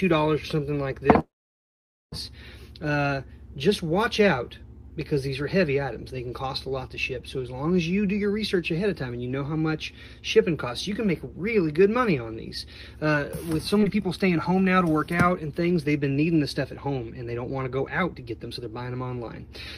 $2 or something like this. Uh, just watch out because these are heavy items. They can cost a lot to ship. So as long as you do your research ahead of time and you know how much shipping costs, you can make really good money on these. Uh, with so many people staying home now to work out and things, they've been needing this stuff at home and they don't want to go out to get them. So they're buying them online.